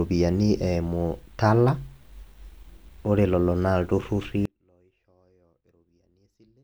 iropiyiani eimu Tala, ore lelo naa ilturrurri